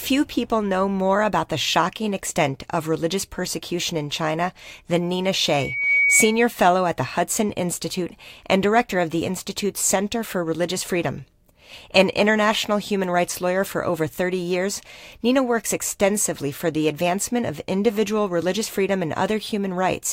few people know more about the shocking extent of religious persecution in China than Nina Shea, senior fellow at the Hudson Institute and director of the Institute's Center for Religious Freedom. An international human rights lawyer for over 30 years, Nina works extensively for the advancement of individual religious freedom and other human rights